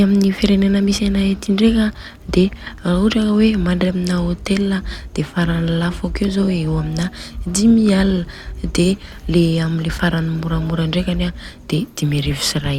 amin'ny firenena misy anay aty ndreka a de ra ohatra ka hoe mandry amin'ny hôtel an de farany lafo akeo zô de eo amina dimy aligna de amin'ny le farany mora ndrekany an de dimy arivo sy